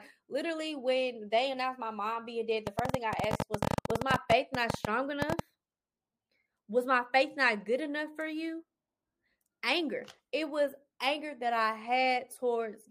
literally, when they announced my mom being dead, the first thing I asked was, was my faith not strong enough? Was my faith not good enough for you? Anger. It was anger that I had towards